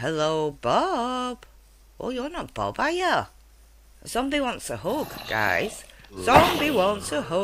hello, Bob. Oh, you're not Bob, are you? Zombie wants a hug, guys. Zombie wants a